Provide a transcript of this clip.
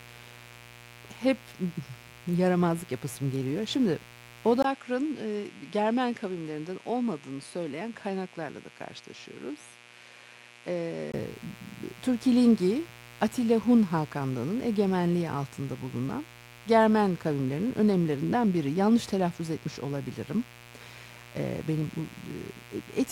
Hep yaramazlık yapasım geliyor. Şimdi Odakr'ın e, Germen kavimlerinden olmadığını söyleyen kaynaklarla da karşılaşıyoruz. E, Türkilingi Atilla Hun Hakandan'ın egemenliği altında bulunan Germen kavimlerinin önemlerinden biri. Yanlış telaffuz etmiş olabilirim. E, benim e,